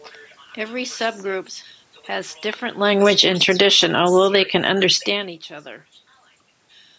Every sub-groups has different language and tradition although they can understand each other.